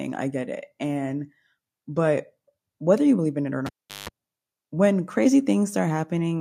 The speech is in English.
I get it. And but whether you believe in it or when crazy things start happening